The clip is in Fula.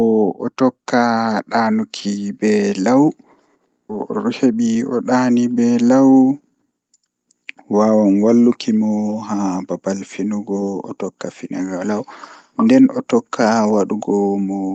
o tokka danuki be law ohebi o dani be law wawan walluki mo haa babal finugo o tokka finugo law nden o tokka wadugo mo